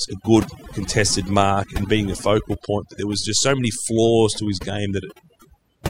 as a good contested mark and being a focal point, but there was just so many flaws to his game that it